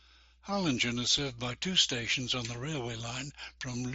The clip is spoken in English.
Harlingen is served by two stations on the railway line from